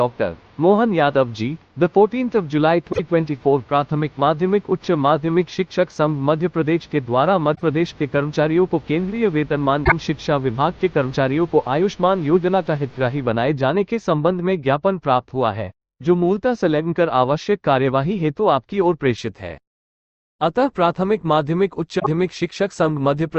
doctor Mohan Yadav ji the 14th of July 2024 प्राथमिक माध्यमिक उच्च माध्यमिक शिक्षक संघ मध्य प्रदेश के द्वारा मध्य प्रदेश के कर्मचारियों को केंद्रीय वेतनमान एवं शिक्षा विभाग के कर्मचारियों को आयुष्मान योजना का हितग्राही बनाए जाने के संबंध में ज्ञापन प्राप्त हुआ है जो मूलतः संलग्न कर आवश्यक कार्यवाही हेतु तो आपकी ओर प्रेषित है अतः प्राथमिक माध्यमिक उच्च माध्यमिक शिक्षक संघ मध्य